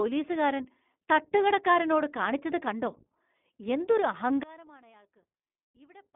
പോലീസുകാരന്‍ തട്ടുക്കടക്കാരനോട് കാണിച്ചത് കണ്ടോ?, എന്തൊരു അഹങ്കാരമാണ് അയാള്‍ക്ക്, ഇവിടെ